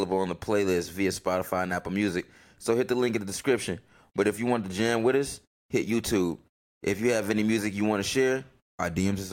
on the playlist via Spotify and Apple Music. So hit the link in the description. But if you want to jam with us, hit YouTube. If you have any music you want to share, our DMs is